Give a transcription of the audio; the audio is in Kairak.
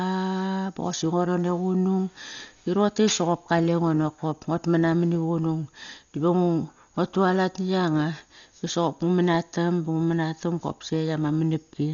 boqosi ngua ron e qunung i roqotei soqop kalengo nokop. Nguat manam mani qunung diva ngua tualat na yanga. Ba soqop ngu manatam ba ngu manatam qopsai ekt ama manapki.